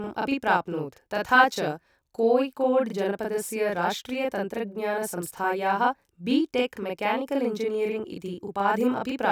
अपि प्राप्नोत्, तथा च कोय़िकोड् जनपदस्य राष्ट्रिय तन्त्रज्ञान संस्थायाः बी टेक्, मेक्यानिकल् इञ्जीयरिङ्ग् इति उपाधिम् अपि